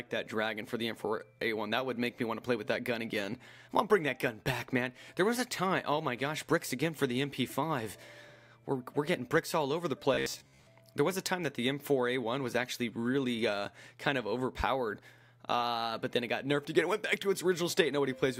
that dragon for the M4A1. That would make me want to play with that gun again. I'm gonna bring that gun back, man. There was a time. Oh my gosh, bricks again for the MP5. We're, we're getting bricks all over the place. There was a time that the M4A1 was actually really uh, kind of overpowered. Uh, but then it got nerfed again. It went back to its original state. Nobody plays